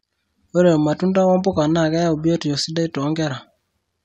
Ore matunda wombuka na keyau biotisho sidai too nkera.